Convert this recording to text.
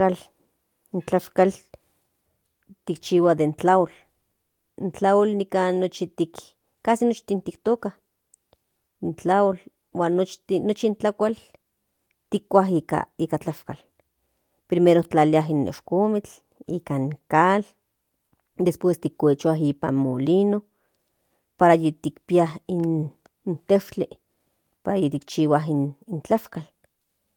in tlaxcatl tic chihua den tlaol in tlaol nikan nochi nochtin tic toca in tlaol huan nochtin nochin tlacual ticua ica ica tlaxcal primero tic tlalia in nexcomitl ican cal después tic cuechoa ipan molino pará yiticpia in textli para yi tic chihua in tlaxcatl.